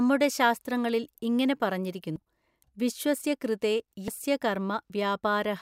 നമ്മുടെ ശാസ്ത്രങ്ങളിൽ ഇങ്ങനെ പറഞ്ഞിരിക്കുന്നു, വിശ്വസ്യ കൃതേ യസ്യ കർമ്മ വ്യാപാരഃ